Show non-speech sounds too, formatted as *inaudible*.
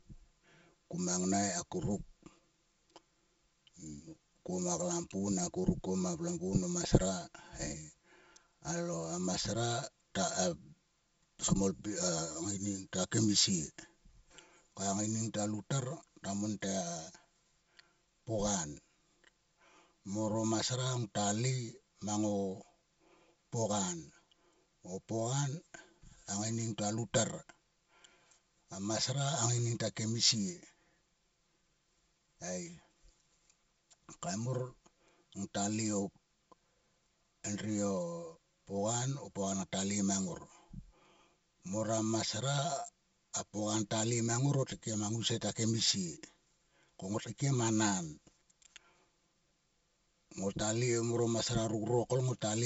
Ku ma ngnai akuruk. kuo ma klampun akurukkuo ma klampun o masra. Alo a masra ta smol pi *unintelligible* a ngaining to kemisie. Ko a ngaining to a loutar ngata mon te a pogan. Mor o masra ngota lei mo pogan. O pogan a ngaining to a loutar. A masra a ngaining ta kemisie ei. Okei mor ngta lei endri o pogan. o pogan ngata lei mang ngor. Mor a masra. a pogan ta lei mang ngor ngot keikiem a ngousie ta kemisie. Ko ngot keikiem a nan. Ngota lei. mor o masra ruk rurokol ngota lei